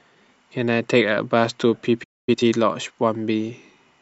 Can I Take A Bus to P P T Lodge one B